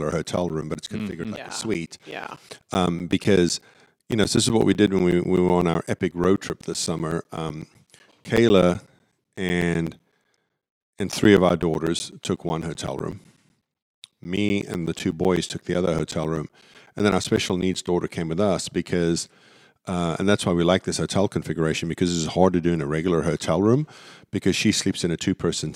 hotel room, but it's configured mm like yeah. a suite. Yeah. Um, because you know, so this is what we did when we, we were on our epic road trip this summer. Um, Kayla and and three of our daughters took one hotel room. Me and the two boys took the other hotel room, and then our special needs daughter came with us because, uh, and that's why we like this hotel configuration because it's hard to do in a regular hotel room because she sleeps in a two person